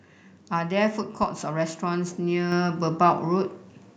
are there food courts or restaurants near Merbau Road